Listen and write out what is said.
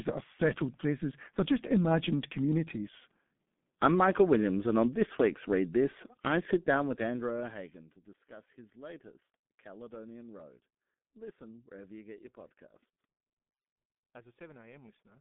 that are settled places, they're just imagined communities. I'm Michael Williams, and on this week's Read This, I sit down with Andrew O'Hagan to discuss his latest, Caledonian Road. Listen wherever you get your podcasts. As a 7am listener,